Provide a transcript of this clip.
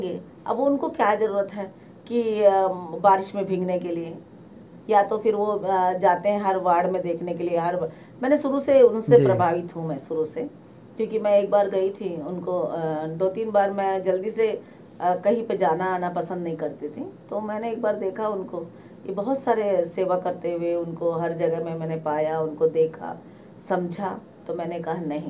अब उनको क्या ज़रूरत है कि बारिश में भीगने के लिए या तो फिर वो जाते हैं हर वार्ड में देखने के लिए हर मैंने शुरू से उनसे प्रभावित हूँ मैं शुरू से क्योंकि मैं एक बार गई थी उनको दो तीन बार मैं जल्दी से कहीं पे जाना आना पसंद नहीं करती थी तो मैंने एक बार देखा उनको ये बहुत सारे सेवा करते हुए उनको हर जगह में मैंने पाया उनको देखा समझा तो मैंने कहा नहीं